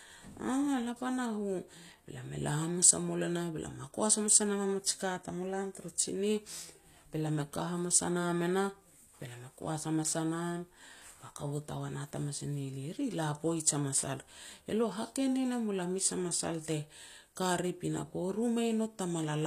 "Aah, la pana u." Be lam e la hamas a mul e nah, be lam na hakoas hamas e nam a min ka tamulam tara tsinih, be lam e ka hamas a nam e nah me lam e koas hamas a nam, ba kaua togoan e hat hamas e ne lia. "Ri la poij hamas ar. Elo e hakenin e mul a mes a masal te ka ri pinapo. Ru mei not ta mala